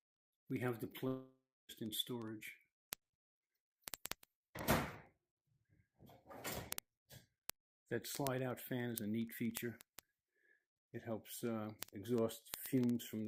We have the plate, just in storage. That slide-out fan is a neat feature. It helps uh, exhaust fumes from the front